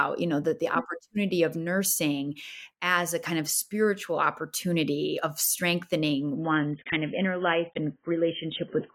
you know, that the mm-hmm. opportunity of nursing as a kind of spiritual opportunity of strengthening one's kind of inner life and relationship with